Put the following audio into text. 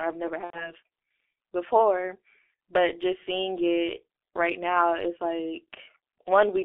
I've never have before. But just seeing it right now is like one, we